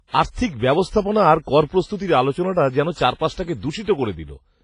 আর্থিক ব্যবস্থাপনা আর কর প্রস্তুতির আলোচনাটা যেন চারপাশটাকে দূষিত করে দিল।